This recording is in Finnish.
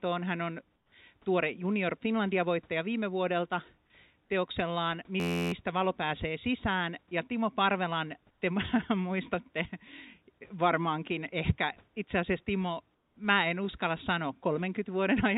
Hän on tuore Junior Finlandia-voittaja viime vuodelta teoksellaan Mistä valo pääsee sisään. Ja Timo Parvelan, te muistatte varmaankin ehkä, itse asiassa Timo, mä en uskalla sanoa 30 vuoden